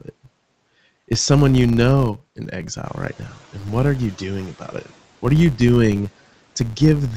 it? Is someone you know in exile right now? And what are you doing about it? What are you doing to give